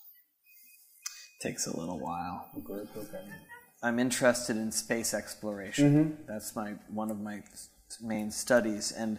takes a little while. I'm interested in space exploration. Mm -hmm. That's my one of my main studies, and